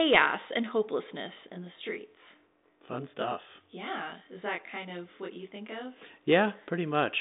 chaos and hopelessness in the streets. Fun stuff. Yeah. Is that kind of what you think of? Yeah, pretty much.